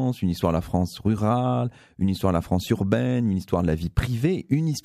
une histoire de la France rurale, une histoire de la France urbaine, une histoire de la vie privée, une histoire